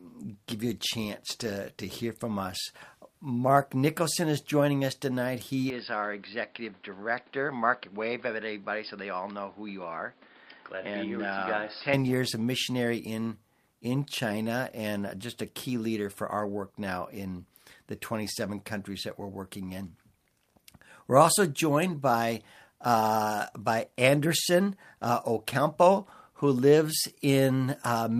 give you a chance to, to hear from us Mark Nicholson is joining us tonight. He is our executive director. Mark, wave at everybody so they all know who you are. Glad to be here with uh, you guys. Ten years a missionary in in China, and just a key leader for our work now in the 27 countries that we're working in. We're also joined by uh, by Anderson uh, Ocampo, who lives in uh,